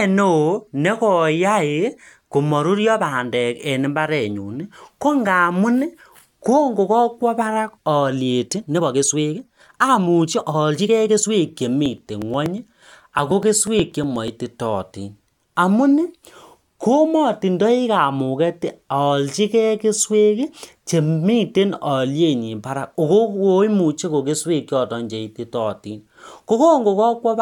neon nekoyai komarurio bandek en imbarenyun ko ngamun kokongakwa Barak aliet Nebo keswek amuch ayalchigei keswek Chemiten ngwany ako keswek chemaititotin amun komatindoi kamuget ayalchi gei keswek Chemiten alyenyin Barak akoimiche ko keswek choton cheititotin kokongakwa